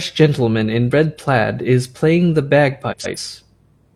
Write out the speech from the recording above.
gentleman in red plaid is playing the bagpipes.